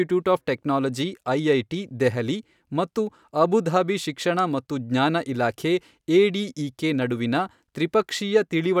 institute of Technology IIT Delhi ಮತ್ತು Abu Dhabi ಶಿಕ್ಷಣ ಮತ್ತು ಜ್ಞಾನ ಇಲಾಖೆ ಎಡಿಇಕೆ ನಡುವಿನ ತ್ರಿಪಕ್ಷೀಯ